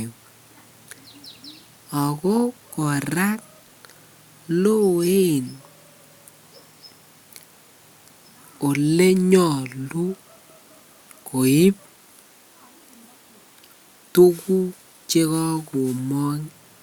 ak ko kora loen olenyolu koib tukuk chekokomong